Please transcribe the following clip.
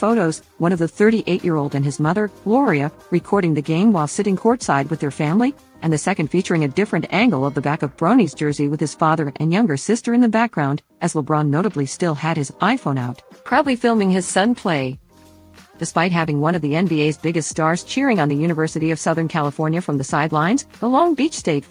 photos, one of the 38-year-old and his mother, Gloria, recording the game while sitting courtside with their family, and the second featuring a different angle of the back of Bronny's jersey with his father and younger sister in the background, as LeBron notably still had his iPhone out, proudly filming his son play. Despite having one of the NBA's biggest stars cheering on the University of Southern California from the sidelines, the Long Beach State